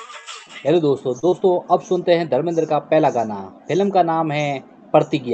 hello दोस्तों दोस्तों अब सुनते हैं धर्मेंद्र का पहला गाना फिल्म का नाम है प्रतिज्ञा